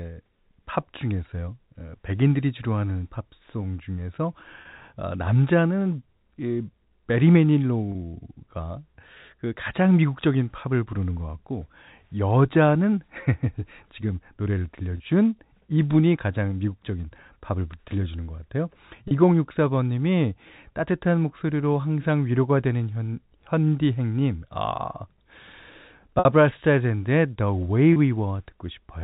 팝 중에서요. 예, 백인들이 주로 하는 팝송 중에서 아, 남자는 이 메리 메닐로우가 그 가장 미국적인 팝을 부르는 것 같고 여자는 지금 노래를 들려준 이분이 가장 미국적인 팝을 들려주는 것 같아요. 2064번님이 따뜻한 목소리로 항상 위로가 되는 현, 현디행님. 아, 바브라 스트라젠드의 The Way We Were 듣고 싶어요.